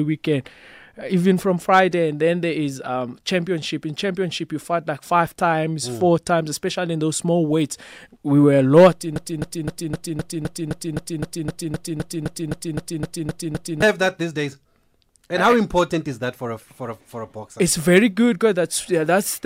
weekend, uh, even from Friday. And then there is um, championship. In championship, you fight like five times, mm. four times, especially in those small weights. We were a lot in, have that these days? And how important is that for a for a for a boxer? It's very good. God. That's yeah. That's